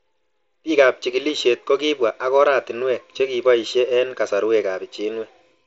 Pik ab chikilishet ko kipwa ak oratinwek che kipoishe eng' kasarwek ab pichinwek